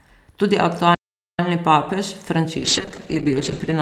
Tudi aktualni papež, Frančišek, je bil že pri